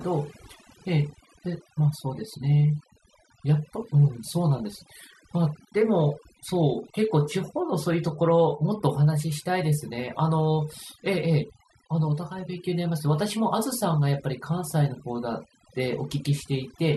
ど、ええで、まあ、そうですね。やっぱ、うん、そうなんです。まあ、でも、そう、結構地方のそういうところ、もっとお話ししたいですね。あの、ええ、ええあの、お互い勉強になります。私もあずさんがやっぱり関西の方だってお聞きしていて、